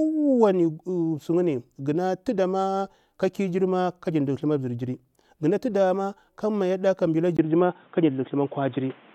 kowani suyinni gana tuda ƙa kirjiri kaɓur ɗukhar thuma ɗa mzir jini gana tuda ma ka mayarni ka ɓila mjir jiri kajir ɗakir thuma kwajir